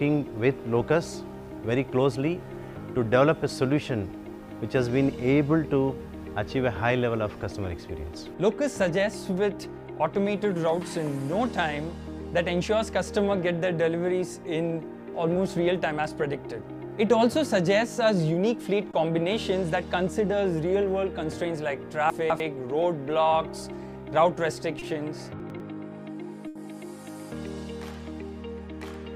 working with Locus very closely to develop a solution which has been able to achieve a high level of customer experience. Locus suggests with automated routes in no time that ensures customer get their deliveries in almost real time as predicted. It also suggests us unique fleet combinations that considers real world constraints like traffic, roadblocks, route restrictions.